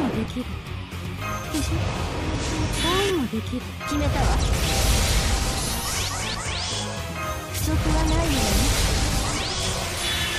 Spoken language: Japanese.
もできるでしょこういもできる決めたわ